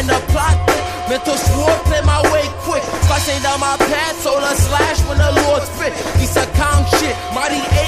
when the plot mental sword, play my way. Pressing down my pants, solar slash when the Lord's fit. Piece of count shit, mighty